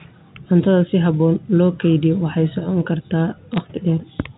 Cuntada si habboon loo kaydiyo waxay socon kartaa waqti dheer.